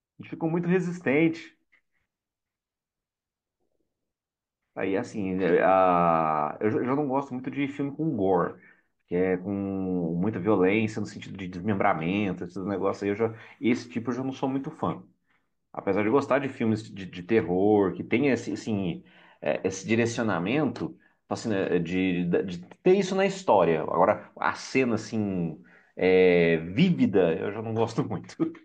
A gente ficou muito resistente. Aí, assim, é, a- eu já já não gosto muito de filme com gore, que é com muita violência no sentido de desmembramento, esses negócios aí. Eu já, esse tipo eu já não sou muito fã. Apesar de eu gostar de filmes de, de terror, que tem esse, assim, é, esse direcionamento, assim, né, de, de ter isso na história. Agora, a cena, assim, é, vívida, eu já não gosto muito.